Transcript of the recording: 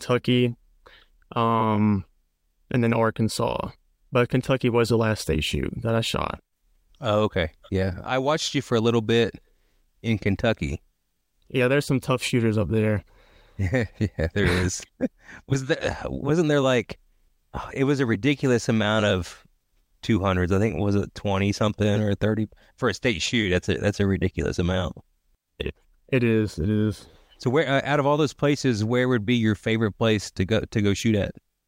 Kentucky um, and then Arkansas. But Kentucky was the last state shoot that I shot. Oh, okay. Yeah. I watched you for a little bit in Kentucky. Yeah, there's some tough shooters up there. yeah, there is. was there wasn't there like it was a ridiculous amount of 200s. I think was it 20 something or 30 for a state shoot. That's a that's a ridiculous amount. It is. It is. So where uh, out of all those places, where would be your favorite place to go to go shoot at?